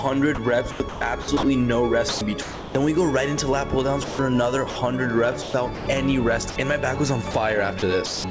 100 reps with absolutely no rest in between. Then we go right into lat pull downs for another 100 reps without any rest, and my back was on fire after this.